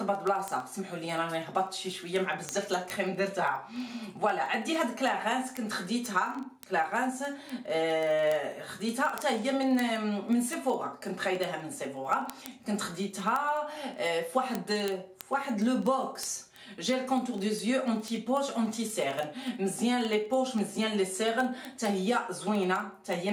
البلاصه سمحوا لي راني هبطت شي شويه مع بزاف لا كريم درتها فوالا عندي هاد كلاغانس كنت خديتها كلاغانس آه خديتها حتى هي من من سيفورا كنت خايداها من سيفورا كنت خديتها آه فواحد فواحد لو بوكس J'ai contour des yeux yeux anti anti anti مزيان لي بوش مزيان لي سيرن حتى هي زوينه حتى هي